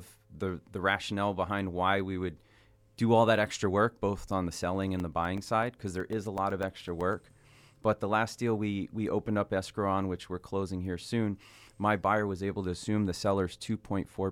of the, the rationale behind why we would do all that extra work, both on the selling and the buying side, because there is a lot of extra work. But the last deal we we opened up escrow on, which we're closing here soon, my buyer was able to assume the seller's 2.4